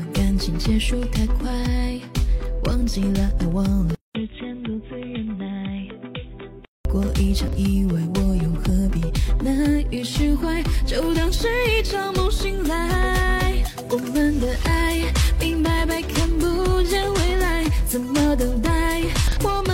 感情结束太快，忘记了，忘了时间，独自忍耐。不过一场意外，我又何必？难以释怀，就当是一场梦醒来。我们的爱明明白白看不见未来，怎么等待，我